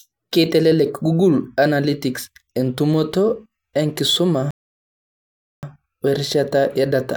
Keitelelek google annalytics entumoto, enkisuma, we rishata e data.